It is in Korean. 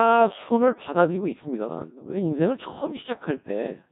타순을 받아들이고 있습니다만 우리가 인생을 처음 시작할 때